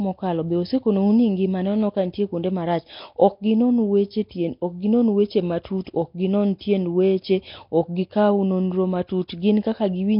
mokalo, be osekonou ni ngimane oneno ka ntie kuonde marach? Ok ginon weche tien, ok ginon weche matut, ok ginon tien weche, ok gikaw nonro matut. Gin kaka giwinje